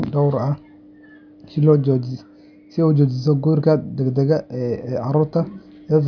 dhowr ah si ay u joojiso guurka degdegga ah ee carruurta, iyadoo